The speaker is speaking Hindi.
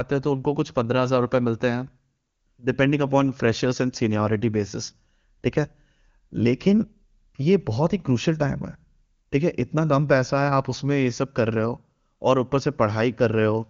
आते हैं तो उनको कुछ पंद्रह हज़ार रुपये मिलते हैं depending upon freshers and seniority basis ठीक है लेकिन ये बहुत ही क्रूशल टाइम है ठीक है इतना कम पैसा है आप उसमें ये सब कर रहे हो और ऊपर से पढ़ाई कर रहे हो